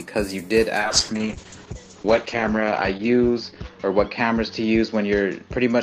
because you did ask me what camera I use or what cameras to use when you're pretty much